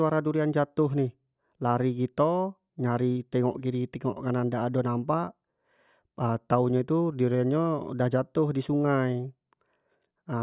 uaro urian jatuh nih, lari kito, lari tingok kiri tingok kanan dak do nampak pa tau nyo tu durian nyo udah jatuh di sungai